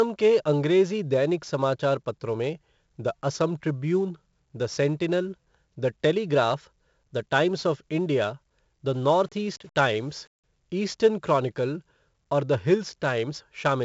के अंग्रेजी दैनिक समाचार पत्रों में the Assam Tribune, the Sentinel, the Telegraph, the Times of India, the North East Times, Eastern Chronicle और द हिल्स टाइम्स शामिल